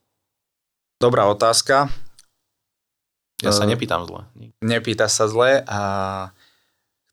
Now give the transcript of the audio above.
Dobrá otázka. Ja sa eh, nepýtam zle. Nepýta sa zle a